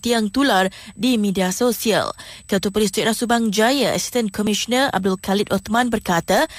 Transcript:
yang tular di media sosial. Ketua Polis Tuan Subang Jaya, Assistant Commissioner Abdul Khalid Othman berkata,